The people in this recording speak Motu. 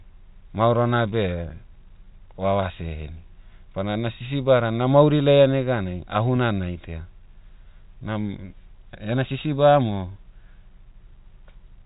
maorona beh, vava seh heni. Bana na sisiba da na'mauri laia neganai, ahuna na'itaia. Nam- ena sisiba amo,